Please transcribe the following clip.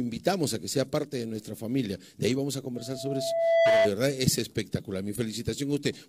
invitamos a que sea parte de nuestra familia, de ahí vamos a conversar sobre eso, pero la verdad es espectacular. Mi felicitación a usted.